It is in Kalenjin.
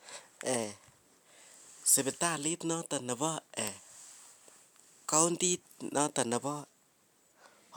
eeh sipitaliit noton nebo kaontiit noton nebo